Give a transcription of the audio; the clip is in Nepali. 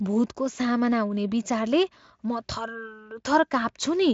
भुतको सामना हुने विचारले म थरथर काँप्छु नि।